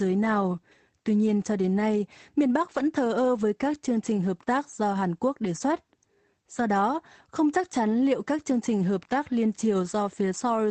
giới nào. Tuy nhiên, cho đến nay, miền Bắc vẫn thờ ơ với các chương trình hợp tác do Hàn Quốc đề xuất. Do đó, không chắc chắn liệu các chương trình hợp tác liên triều do phía Seoul